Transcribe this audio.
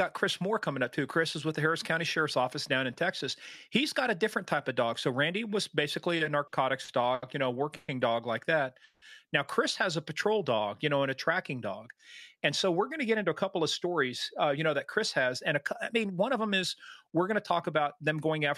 got Chris Moore coming up too. Chris is with the Harris County Sheriff's Office down in Texas. He's got a different type of dog. So Randy was basically a narcotics dog, you know, working dog like that. Now Chris has a patrol dog, you know, and a tracking dog. And so we're going to get into a couple of stories, uh, you know, that Chris has. And a, I mean, one of them is we're going to talk about them going after